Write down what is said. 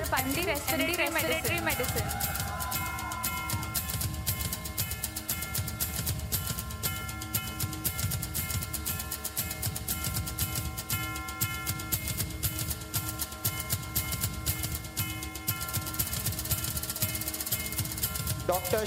Patil M D respiratory medicine